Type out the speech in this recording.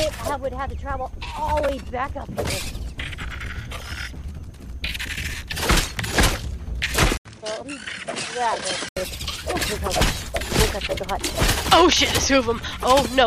I would have to travel all the way back up here. So, Oh shit, there's two of them. Oh no,